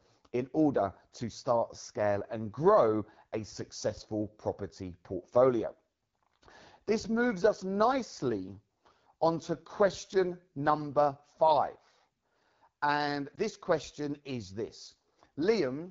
in order to start, scale, and grow a successful property portfolio. This moves us nicely onto question number five. And this question is this Liam,